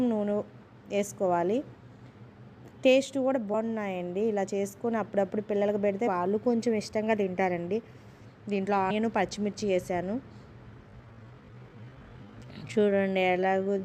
నూనె వేసుకోవాలి టేస్ట్ కూడా బాగున్నాయండి ఇలా చేసుకుని అప్పుడప్పుడు పిల్లలకు పెడితే వాళ్ళు కొంచెం ఇష్టంగా తింటారండి దీంట్లో ఆనియన్ పచ్చిమిర్చి వేసాను చూడండి